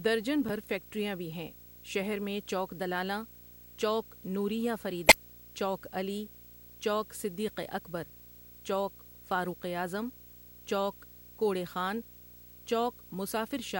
درجن بھر فیکٹریاں بھی ہیں شہر میں چوک دلالاں، چوک نور یہ فریدہ ، چوک علی، چوک صدیق اکبر، چوک فاروق اعظم، چوک کوڑے خان، چوک مسافر